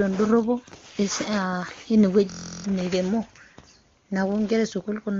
endoropo aa eine wueji niremo niaku nkera esukuul kuna